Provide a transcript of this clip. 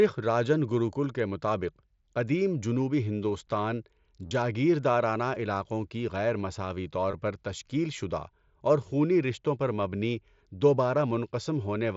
راجن گروکل کے مطابق، قدیم جنوبی ہندوستان 'جاگیردارانہ علاقوں کی غیر مساوی طور پر تشکیل شدہ اور خونی رشتوں پر مبنی دوبارہ منقسم ہونے